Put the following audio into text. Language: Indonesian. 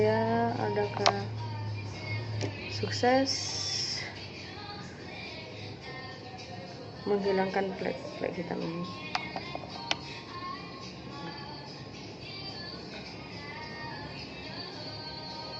saya adakah sukses menghilangkan flek-flek hitam ini